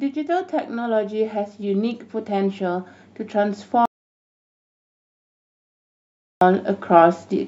digital technology has unique potential to transform small across the